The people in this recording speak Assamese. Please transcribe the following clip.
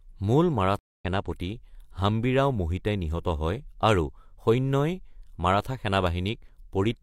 মূল মাৰাঠা সেনাপতি হাম্বিৰাও মোহিতে নিহত হয় আৰু সৈন্যই মাৰাঠা সেনাবাহিনীক